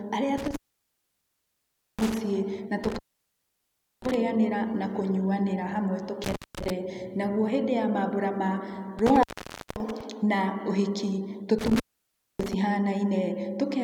arĩa mũciĩ na kũrĩanĩra na kũnyũanĩra hamwe tũkenete, nakuo mambura ma na ũhiki cihanaine,